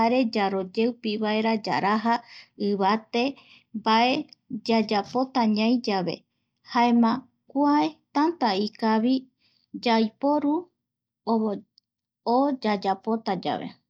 jare yaroyeupi vaera yaraja ivate mbae yayapota ñai yave, jaema kuae tanta ikavi yaiporu o o yayapota yave